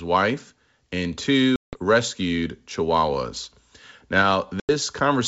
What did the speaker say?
wife and two rescued chihuahuas. Now, this conversation